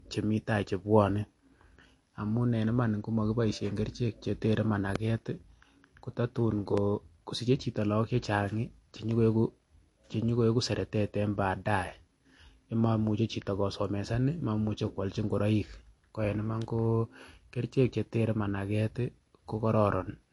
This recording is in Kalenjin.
chemii taai chebwone, amuun en iman ngomagiboishen kerichek chetere manageet iih ko tatuun kosiche chito lagook chechang chenyogoegu sereteet en badae ,moimuche chito kosemesaan iih momuche kwolchi ngoroik ko en imaan koo kerichek chetere manageet iih kogororon